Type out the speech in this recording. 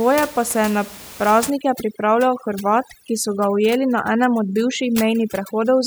svoje pa se je na praznike pripravljal Hrvat, ki so ga ujeli na enem od bivših mejnih prehodov